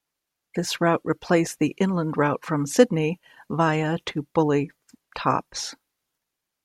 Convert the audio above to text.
This route replaced the inland route from Sydney via to Bulli Tops.